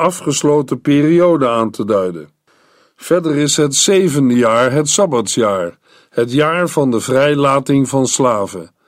afgesloten periode aan te duiden. Verder is het zevende jaar het Sabbatsjaar, het jaar van de vrijlating van slaven.